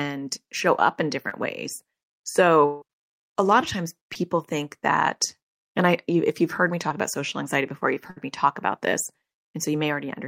and show up in different ways. So, a lot of times people think that, and I, if you've heard me talk about social anxiety before, you've heard me talk about this. And so you may already